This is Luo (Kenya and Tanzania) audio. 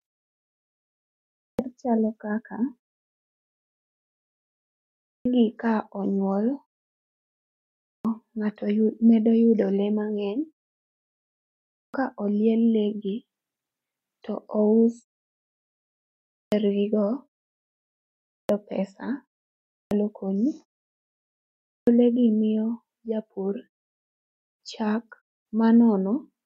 chalo kaka, gi ka onywol, ng'ato medo yudo lee mang'eny. ka oliel lee gi to ous yiergigo, pesa manyalo konyi. lee gi miyo japur chak manono.